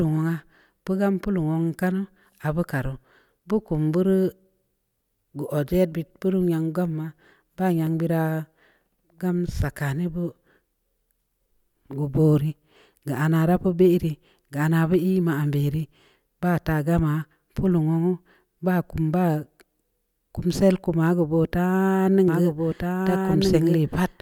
me nga pugan pulu ɔkannu abu karu bukum baru gu ɔee ba tə bəəp puru gam ma pam yan bura'a gam sakane buu guggure gue ana rapə bərə ga ana bə rə bata gamma pulu owuu ba kum ba'a kum sal kuma butaa nə gue ta kum sən le pat